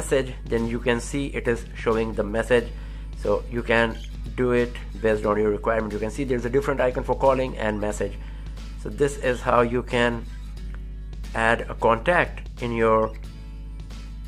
message then you can see it is showing the message so you can do it based on your requirement you can see there's a different icon for calling and message so this is how you can add a contact in your